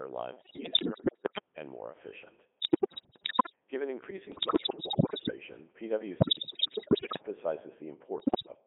their lives easier and more efficient. Given increasing social polarization, PwC's research emphasizes the importance of